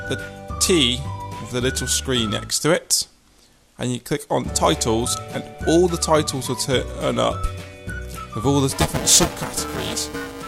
the T with the little screen next to it, and you click on titles and all the titles will turn up with all the different subcategories